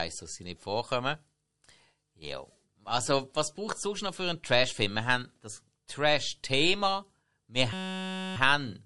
heisst, dass sie nicht vorkommen. Ja, also was braucht es sonst noch für einen Trash-Film? Wir haben das Trash-Thema, wir haben